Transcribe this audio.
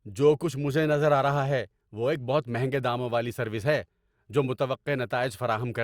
جو کچھ مجھے نظر آ رہا ہے وہ ایک بہت مہنگے داموں والی سروس ہے جو متوقع نتائج فراہم